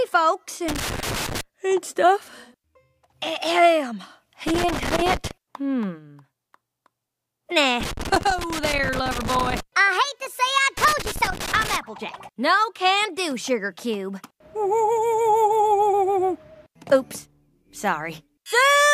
folks and, and stuff. Ahem. Hint, hint. Hmm. Nah, Oh there, lover boy. I hate to say I told you so. I'm Applejack. No can do, Sugar Cube. Oops. Sorry. Soup's